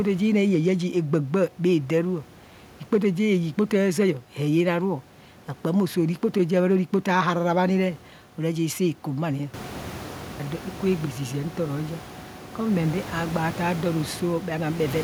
ji nai araa yayaa egbaa, egbaa bha daruo, ikpoto je yạạ ikpoto aazia heyina ruo. Kpam so ra ikpoto ja bha ro ora ikpoto ahara mi si kum mu ni. ado eku gba zizia nto ro ja government baam haa gtam tam do roso, bha nang bheven